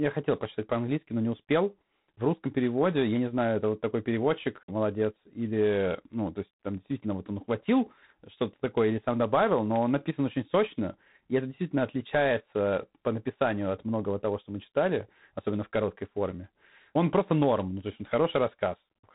я хотел почитать по-английски, но не успел. В русском переводе, я не знаю, это вот такой переводчик, молодец, или, ну, то есть там действительно вот он ухватил что-то такое или сам добавил, но он написан очень сочно, и это действительно отличается по написанию от многого того, что мы читали, особенно в короткой форме. Он просто норм, ну, то есть он хороший рассказ